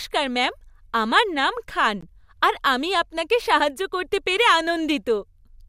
নমস্কার ম্যাম, আমার নাম খান আর আমি আপনাকে সাহায্য করতে পেরে আনন্দিত।